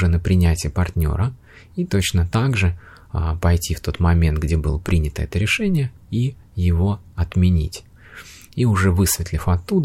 на принятие партнера и точно так же а, пойти в тот момент, где было принято это решение, и его отменить. И уже высветлив оттуда